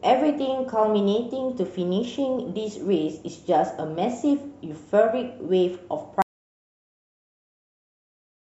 everything culminating to finishing this race is just a massive euphoric wave of